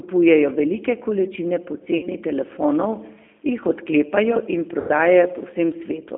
kupujejo velike količine poceni telefonov, jih odklepajo in prodajajo po vsem svetu.